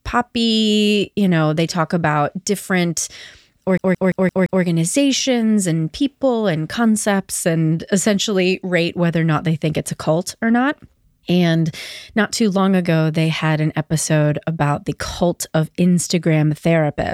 poppy. You know, they talk about different organizations and people and concepts and essentially rate whether or not they think it's a cult or not. And not too long ago, they had an episode about the cult of Instagram therapists.